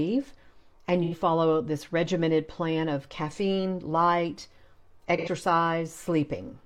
leave and follow this regimented plan of caffeine, light, exercise, sleeping.